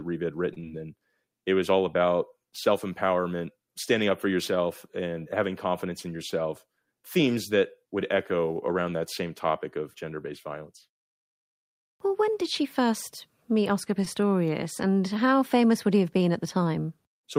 Reeva had written. And it was all about self empowerment, standing up for yourself, and having confidence in yourself. Themes that would echo around that same topic of gender based violence. Well, when did she first meet Oscar Pistorius, and how famous would he have been at the time? So,